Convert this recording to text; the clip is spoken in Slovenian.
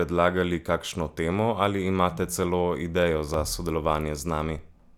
predlagali kakšno temo ali imate celo idejo za sodelovanje z nami?